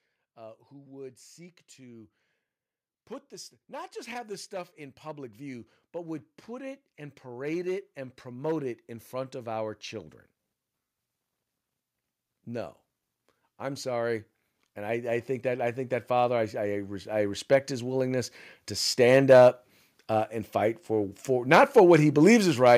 uh, who would seek to put this, not just have this stuff in public view, but would put it and parade it and promote it in front of our children. No. I'm sorry. And I, I think that I think that father, I, I, I respect his willingness to stand up uh, and fight for, for not for what he believes is right,